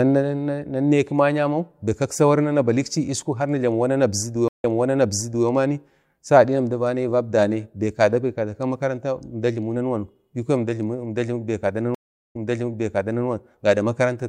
nan naiki ma'yamau dik kak sawara nabalikchi iskuk har ni ji jlamu wana nabzudu yo bani sa gadi əmda va nayi vabdanai bekada kak makaranta əmda jlimu nan wan bikwa əmda jlimik bai kada nanuwan gadak makaranta